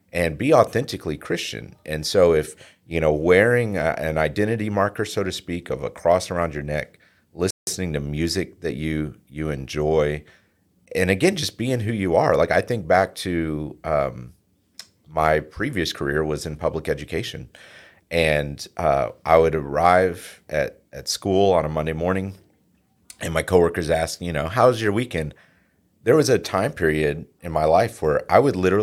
and be authentically Christian. And so if, you know, wearing a, an identity marker, so to speak, of a cross around your neck, listening to music that you you enjoy, and again, just being who you are. Like I think back to um, my previous career was in public education, and uh, I would arrive at at school on a Monday morning, and my coworkers asked, you know, how's your weekend? There was a time period in my life where I would literally